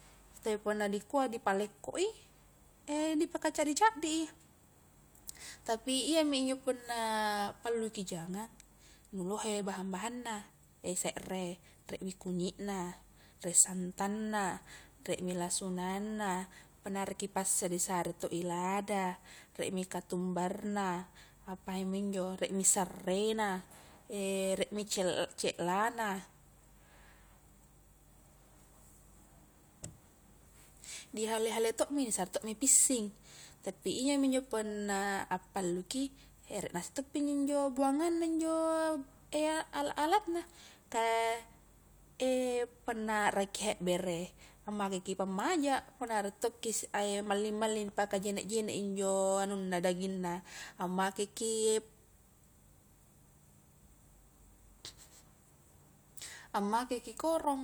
Tapi punna dikua di palekko i, dipaka caddi-caddi i, tapi iyami injo punna palluki jangang nu lohe bahan-bahanna, serre rie mi kunyi na, rie santanna, rie mi lasunanna, punna arekki passe disare to i lada, rie mi katumbarna, apaimi injo, rie mi sarrena, rie mi ce cellana, di hale-hale to mi disare to mi pissing, tapi iyami injo punna appalluki ere nasu toppi injo njo buanganna njo alat-alatna kah punna arakki hebbere ammakeki pammaja, punna ara tokki maling-malling paka jenne-jenne injo anunna dagingna, ammakeki, ammakeki korong